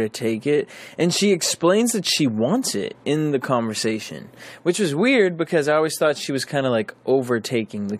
to take it and she explains that she wants it in the conversation which was weird because i always thought she was kind of like overtaking the